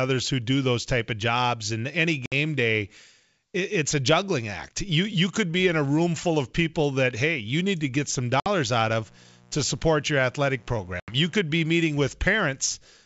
others who do those type of jobs. And any game day, it's a juggling act. You you could be in a room full of people that hey, you need to get some dollars out of to support your athletic program. You could be meeting with parents